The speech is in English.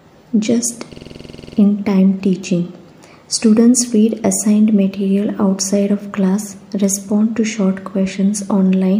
Just in time teaching. Students read assigned material outside of class, respond to short questions online,